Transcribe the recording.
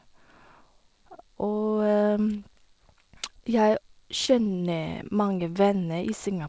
Og jeg kjenner mange venner i Singapore